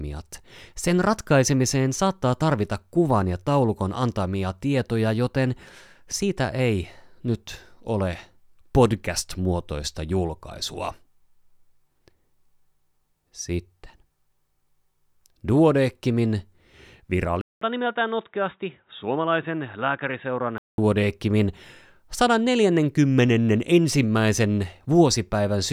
Sen ratkaisemiseen saattaa tarvita kuvan ja taulukon antamia tietoja, joten siitä ei nyt ole podcast-muotoista julkaisua. Sitten. Duodeckimin viralliselta nimeltään notkeasti suomalaisen lääkäriseuran Duodeckimin 140. ensimmäisen vuosipäivän